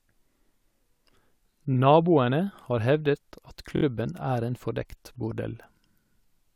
Naboene har hevdet at klubben er en fordekt bordell.